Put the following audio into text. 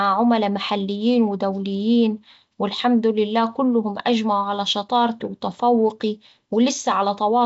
عملاء محليين ودوليين، والحمد لله كلهم أجمعو على شطارتي وتفوقي ولسا على تواصل